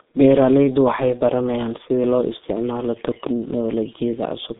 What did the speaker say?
Beeraleydu waxay baranayaan sida loo isticmaalo tignoolajiyada cusub.